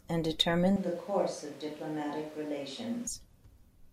and determined the course of diplomatic relations.